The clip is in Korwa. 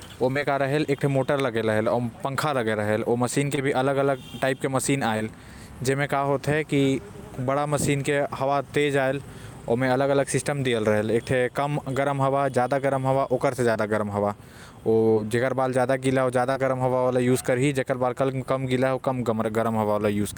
ओकर से का होएल की ओ बाल सुखाए म काम आते। आऊ ओकर इस्तेमाल भी कम करना सही हे काबर की ओह गरम हवा फेंकते जेन से बाल कमजोर होते आऊ ओकर अंदर भी मोटर लगे रहते। अलग अलग टाइप के मशीन आएल जेन से हवा के ताल्लुक रहल की कोन ज्यादा मात्रा में हवा